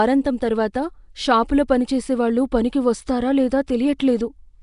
వారాంతం తర్వాత షాపులో పనిచేసేవాళ్ళు పనికి వస్తారా లేదా తెలియట్లేదు.